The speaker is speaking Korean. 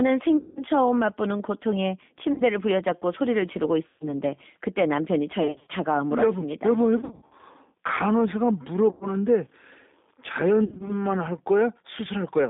저는 생전 처음 맛보는 고통에 침대를 부여잡고 소리를 지르고 있었는데 그때 남편이 저에게 다가와 물었습니다. 여보, 여보, 간호사가 물어보는데 자연분만 할 거야? 수술할 거야?